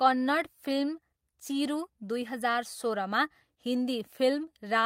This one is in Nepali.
कन्नड फिल्म चिरू, दुई हजार सोह्रमा हिन्दी फिल्म